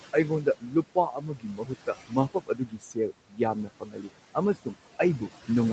ꯑꯩꯉꯣꯟꯗ ꯂꯨꯄꯥ ꯑꯃꯒꯤ ꯃꯍꯨꯠꯇ ꯃꯐꯝ ꯑꯗꯨꯒꯤ ꯁꯦꯜ ꯌꯥꯝꯅ ꯐꯪꯍꯜꯂꯤ ꯑꯃꯁꯨꯡ ꯑꯩꯕꯨ